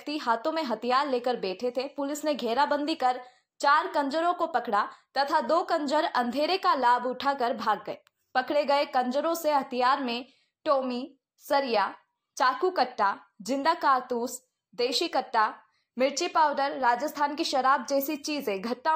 हाथों में हथियार लेकर बैठे थे पुलिस ने घेराबंदी कर चार कंजरों को पकड़ा तथा दो कंजर अंधेरे का लाभ उठाकर भाग गए पकड़े गए कंजरों से हथियार में टोमी सरिया चाकू कट्टा जिंदा कारतूस देशी कट्टा मिर्ची पाउडर राजस्थान की शराब जैसी चीज़ें घटना